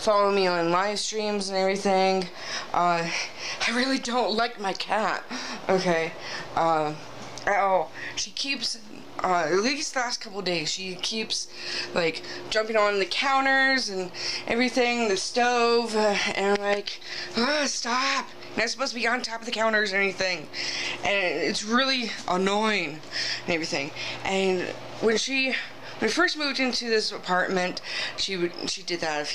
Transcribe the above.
following me on live streams and everything, uh, I really don't like my cat. Okay. Uh, at all. She keeps, uh, at least last couple days, she keeps like jumping on the counters and everything, the stove, uh, and I'm like, oh, stop. not supposed to be on top of the counters or anything. And it's really annoying and everything. And when she when we first moved into this apartment, she would, she did that a few